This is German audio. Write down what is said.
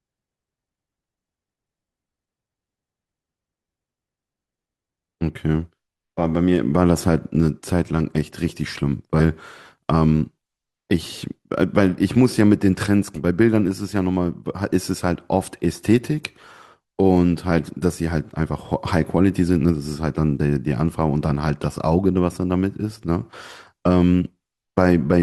okay. War bei mir war das halt eine Zeit lang echt richtig schlimm, weil ähm, ich, weil ich muss ja mit den Trends gehen. Bei Bildern ist es ja nochmal, ist es halt oft Ästhetik Und halt, dass sie halt einfach ho- High Quality sind, ne? Das ist halt dann die, die Anfrage und dann halt das Auge, ne, was dann damit ist, ne? Ähm, bei, bei